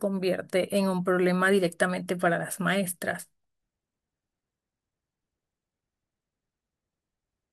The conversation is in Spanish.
convierte en un problema directamente para las maestras.